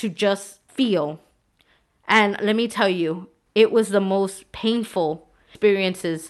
to just feel. And let me tell you, it was the most painful experiences